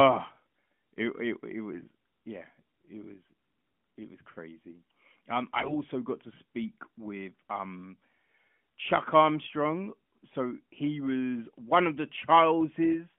Oh, it, it, it was, yeah, it was, it was crazy. Um, I also got to speak with um, Chuck Armstrong. So he was one of the Charleses